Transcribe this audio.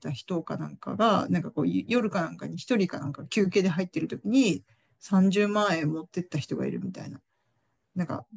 た人かなんかが、なんかこう、夜かなんかに一人かなんか休憩で入ってる時に、30万円持ってった人がいるみたいな。なんか、